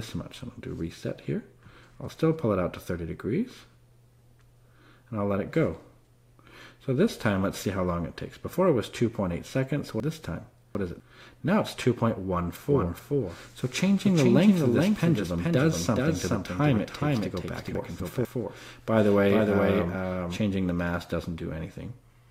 much? And I'll do reset here. I'll still pull it out to 30 degrees. And I'll let it go. So this time, let's see how long it takes. Before it was 2.8 seconds. What is it this time? Now it's 2.14. So changing the length of this pendulum does something to the time it takes to go back and forth. By the way, um, changing the mass doesn't do anything.